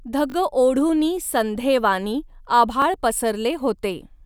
धग ओढुनी संधेवानी आभाळ पसरले होते